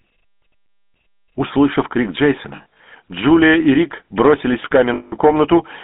Услышав крик Джейсона, Джулия и Рик бросились в каменную комнату